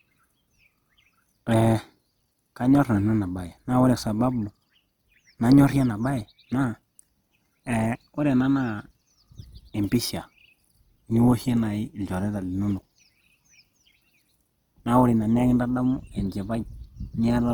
Ee kanyor nanu ena baye naa ore Sababu nanyorie enabaye naa ee ore ena naa empisha niwoshie naaji ilchoreta linonok naa ore ina naa ekintadamu enchipai niatata